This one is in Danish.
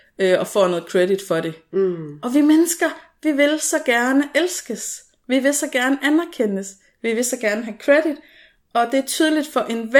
øh, og får noget credit for det. Mm. Og vi mennesker, vi vil så gerne elskes. Vi vil så gerne anerkendes. Vi vil så gerne have credit. Og det er tydeligt for